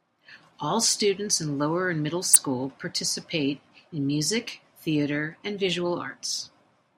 All students in lower and middle school participate in music, theater, and visual arts.